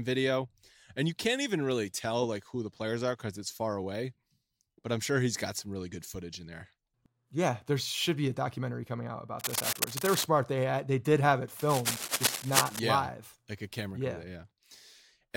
video, and you can't even really tell like who the players are because it's far away, but I'm sure he's got some really good footage in there. Yeah, there should be a documentary coming out about this afterwards. If they were smart, they had, they did have it filmed, just not yeah, live, like a camera. Yeah, camera, yeah.